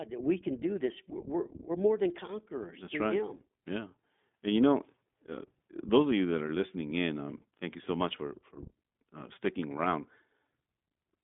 that we can do this. We're we're, we're more than conquerors That's right. Him. Yeah, and you know, uh, those of you that are listening in, um, thank you so much for for uh, sticking around.